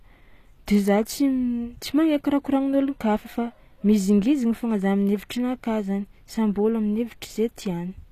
de za tsy m- tsy magnaiky raha koragnin'ôlon-kafa fô mihizingiziny foagna zao amin'ny hevitrinakahy zany, samby ôlo amin'ny hevitry zay tiàny.